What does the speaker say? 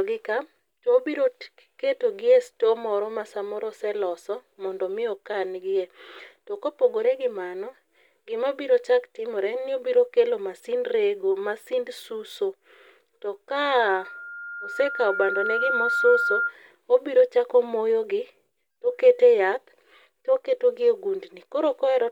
ka tobiroketogi e store moro ma samoro oseloso mondo omii okangie. To kopogore gi mano gimabiro chak timre ni obiro kelo masind rego, masind suso .To ka osekao bandonegi mosuso obirochako omoyogi tokete yath toketogie gundni koro koero